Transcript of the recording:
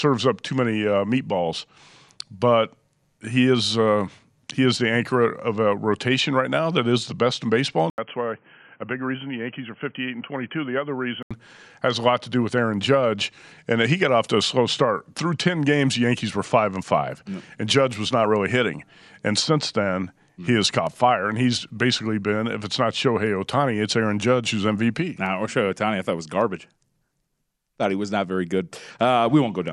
serves up too many uh, meatballs, but he is uh, he is the anchor of a rotation right now that is the best in baseball, and that's why a big reason the Yankees are 58 and 22. The other reason has a lot to do with Aaron Judge, and he got off to a slow start. Through 10 games, the Yankees were five and five, yeah. and Judge was not really hitting. And since then, he has caught fire, and he's basically been, if it's not Shohei Ohtani, it's Aaron Judge who's MVP. Nah, or Shohei Ohtani, I thought was garbage thought he was not very good. Uh, we won't go down